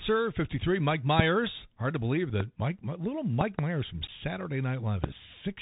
53, Mike Myers. Hard to believe that Mike, little Mike Myers from Saturday Night Live is 60